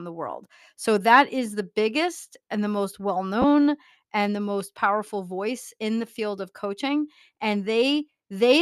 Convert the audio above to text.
the world. So that is the biggest and the most well known and the most powerful voice in the field of coaching and they they